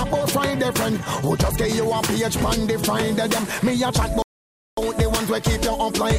about Friday friend, who just get you a page pan the Friday them. Me a chat about the ones we keep you up like